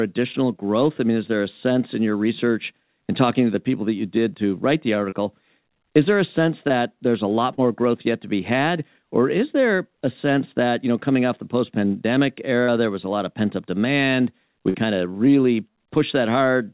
additional growth? I mean, is there a sense in your research and talking to the people that you did to write the article? Is there a sense that there's a lot more growth yet to be had? Or is there a sense that, you know, coming off the post pandemic era, there was a lot of pent up demand? We kind of really pushed that hard,